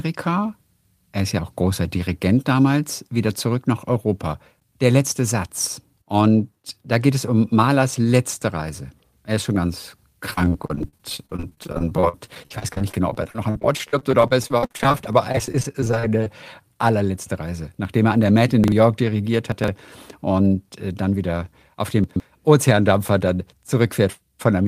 Amerika, er ist ja auch großer Dirigent damals, wieder zurück nach Europa. Der letzte Satz. Und da geht es um Malers letzte Reise. Er ist schon ganz krank und, und an Bord. Ich weiß gar nicht genau, ob er da noch an Bord stirbt oder ob er es überhaupt schafft, aber es ist seine allerletzte Reise, nachdem er an der Met in New York dirigiert hatte und äh, dann wieder auf dem Ozeandampfer dann zurückfährt von